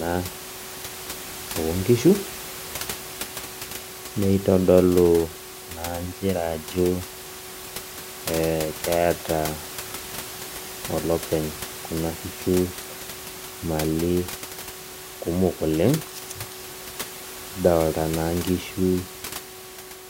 onkishu, nitodolu naa njere ajo keeta olopeny kuna kishu mali kumok oleng, kidolta naa nkishu